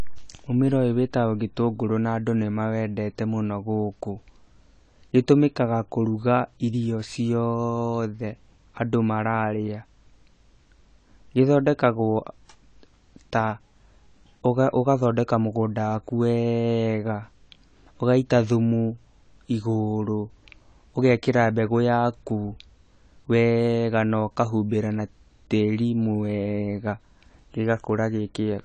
Mũmera ũyũ wĩtagwo gĩtũngũrũ na andũ nĩ mawendete mũno gũkũ. Gĩtũmĩkaga kũruga irio ciothe andũ mararĩa. Gĩthondekagwo ta, ũgathondeka mũgũnda waku wega , ũgaita thumu igũrũ, ũgekĩra mbegu yaku wega na ũkahumbĩra na tĩri mwega, gĩgakũra gĩ kĩega.